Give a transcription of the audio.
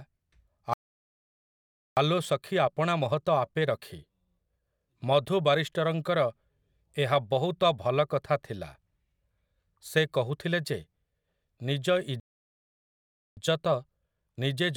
'ଆଲୋ ସଖୀ ଆପଣା ମହତ ଆପେ ରଖି' । ମଧୁ ବାରିଷ୍ଟରଙ୍କର ଏହା ବହୁତ ଭଲ କଥା ଥିଲା। ସେ କହୁଥିଲେ ଯେ ନିଜ ଇଜ୍ଜତ ନିଜେ